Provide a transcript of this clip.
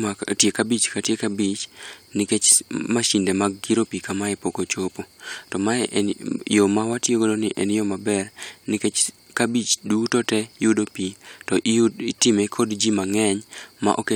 e tie kabich ka tie kabich nikech mashinde mag kiro pi ka mae pok ochopo. To ma en yo ma watiyo go ni en yo ma ber nikech kabich duto te yudo pi to itimo kod ji mang'eny ma oket